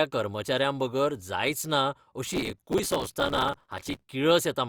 कर्मचाऱ्यांबगर जायचना अशी एक्कूय संस्था ना हाची किळस येता